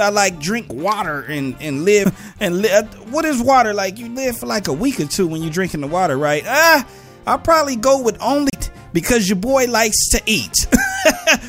I like drink water and and live and li what is water like? You live for like a week or two when you're drinking the water, right? Ah, I'll probably go with only eat because your boy likes to eat.